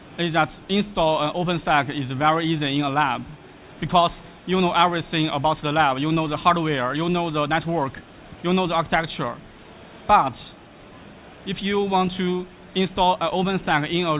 is that install an OpenStack is very easy in a lab because you know everything about the lab. You know the hardware, you know the network, you know the architecture. But if you want to install an OpenStack in a